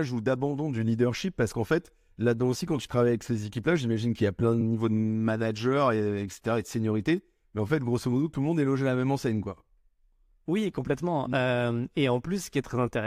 ou d'abandon du leadership, parce qu'en fait, là-dedans aussi, quand tu travailles avec ces équipes-là, j'imagine qu'il y a plein de niveaux de managers, et, euh, etc., et de seniorité. Mais en fait, grosso modo, tout le monde est logé à la même enseigne, quoi. Oui, complètement. Euh, et en plus, ce qui est très